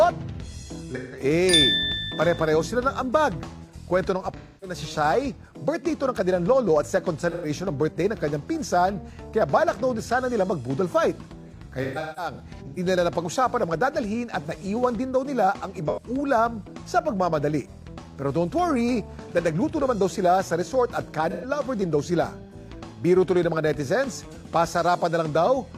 A. Pare-pareho sila ng ambag. Kwento ng uploader si Shai, birthday ito ng kanilang lolo at second celebration ng birthday ng kanyang pinsan, kaya balak daw sana nila mag-boodle fight. Kaya lang, hindi nila napag-usapan ang mga dadalhin at naiwan din daw nila ang ibang ulam sa pagmamadali. Pero don't worry, dahil nagluto naman daw sila sa resort at kanin lover din daw sila. Biro tuloy ng mga netizens, pasarapan na lang daw